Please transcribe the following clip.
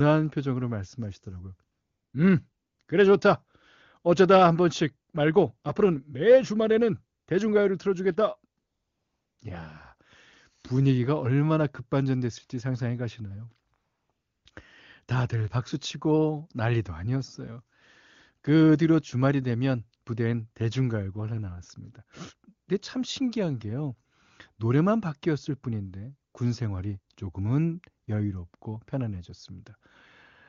온화한 표정으로 말씀하시더라고요. 음, 그래 좋다. 어쩌다 한 번씩 말고 앞으로는 매 주말에는 대중가요를 틀어주겠다. 야 분위기가 얼마나 급반전됐을지 상상해 가시나요? 다들 박수치고 난리도 아니었어요. 그 뒤로 주말이 되면 부대엔 대중가요가 흘러나왔습니다. 근데 참 신기한 게요. 노래만 바뀌었을 뿐인데 군 생활이 조금은 여유롭고 편안해졌습니다.